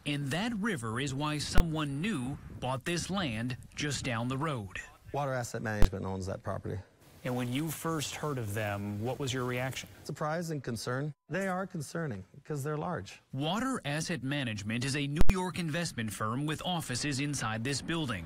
And that river is why someone new bought this land just down the road. Water Asset Management owns that property. And when you first heard of them, what was your reaction? Surprise and concern. They are concerning because they're large. Water Asset Management is a New York investment firm with offices inside this building.